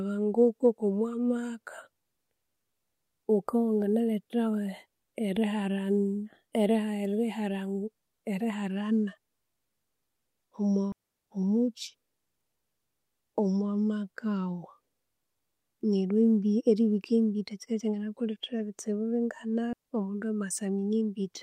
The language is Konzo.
akatabangukho kwo'mwomaka, ghukabya iwangaletha hu eriharan erihara eriharangu eriharana omwo omuchi? Omwamaka aghu. Neryu embit eribika embitha kikabya echangakulhethera ebitsibu binganabi omundu amasaminya embitha